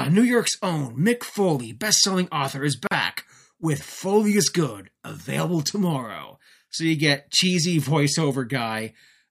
New York's own Mick Foley, best-selling author, is back with Foley is Good, available tomorrow. So you get cheesy voiceover guy